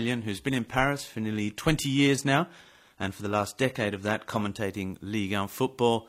who's been in Paris for nearly 20 years now, and for the last decade of that, commentating Ligue 1 football.